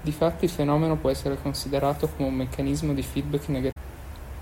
Difatti il fenomeno può essere considerato come un meccanismo di feedback negativo.